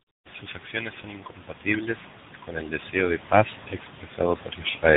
Sus acciones son incompatibles con el deseo de paz expresado por Israel.